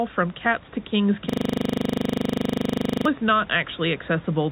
from cats to kings can was not actually accessible